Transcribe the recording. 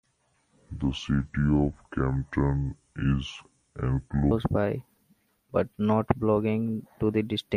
The city of Kempten is enclosed by, but not belonging to the